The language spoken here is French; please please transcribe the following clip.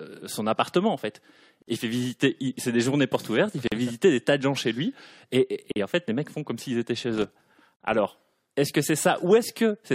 son appartement, en fait. Il fait visiter, c'est des journées portes ouvertes, il fait visiter des tas de gens chez lui, et, en fait, les mecs font comme s'ils étaient chez eux. Alors, est-ce que c'est ça, ou est-ce que c'est